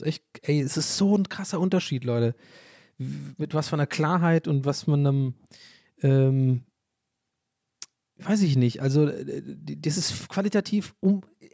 echt, ey, es ist so ein krasser Unterschied, Leute. Mit was von der Klarheit und was von einem, ähm, weiß ich nicht, also äh, äh, das ist qualitativ um